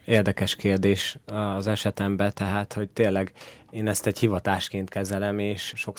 érdekes kérdés az esetemben, tehát, hogy tényleg én ezt egy hivatásként kezelem, és sokszor